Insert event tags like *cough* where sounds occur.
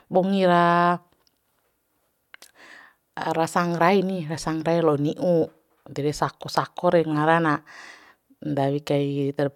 bongi ra *hesitation* *noise* ra sangrai ni ra sangrai la'o ni'u *noise* ede re sako sako re ngara na ndawi kai *unintelligible*